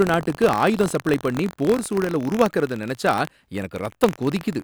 நாட்டுக்கு ஆயுதம் சப்ளை பண்ணி போர் சூழல உருவாக்குறத நினைச்சா எனக்கு ரத்தம் கொதிக்குது.